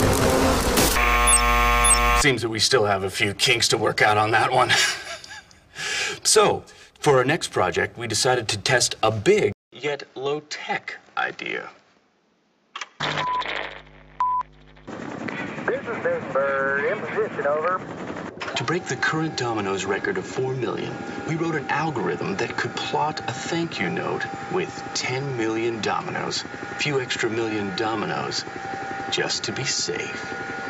Seems that we still have a few kinks to work out on that one. so, for our next project, we decided to test a big yet low-tech idea. This is Big Bird, in position, over. To break the current Domino's record of 4 million, we wrote an algorithm that could plot a thank you note with 10 million dominoes, few extra million dominoes, just to be safe.